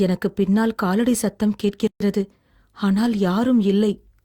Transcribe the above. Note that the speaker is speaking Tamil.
எனக்குப் பின்னால் காலடி சத்தம் கேட்கிறது, ஆனால் யாரும் இல்லை.